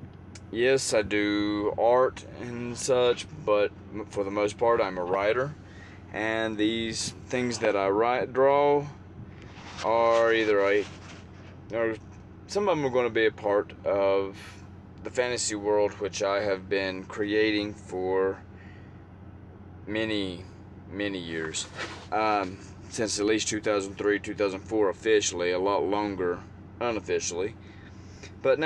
yes, I do art and such, but for the most part, I'm a writer. And these things that I write, draw, are either a, or some of them are going to be a part of the fantasy world, which I have been creating for many, many years. Um, since at least 2003, 2004, officially, a lot longer unofficially. But